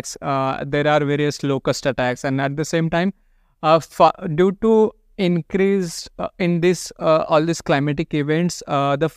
uh, there are various locust attacks. And at the same time, uh, due to increase uh, in this uh, all these climatic events, the